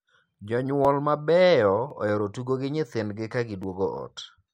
Jonyuol mabeyo ohero tugo gi nyithindgi ka giduogo ot.